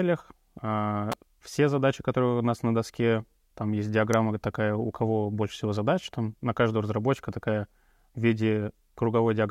целях, а, все задачи, которые у нас на доске, там есть диаграмма такая, у кого больше всего задач, там на каждого разработчика такая в виде круговой